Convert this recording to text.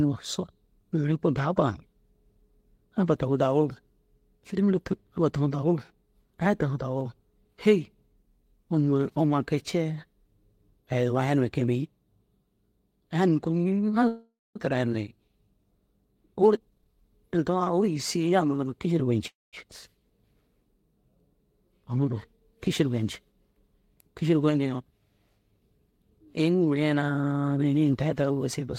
yiŋoo usso neere kôoli dau baammi. Abba taŋu dauruu aya taŋu dauruu hêyi unnu mire umi ai kee cee? Ai wa aya numa kee bêi. Aya numa kunno na teroo aya numii ôora untoo au ôora yîsii yaa murdomee kiši ru gonci. Faamuma kiši ru gonci kiši ru gonciŋa in mire naa ini intai daguma gisii